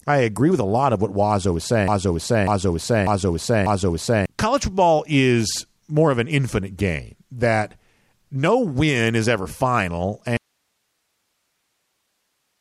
I agree with a lot of what Wazo is saying college football is more of an infinite game that no win is ever final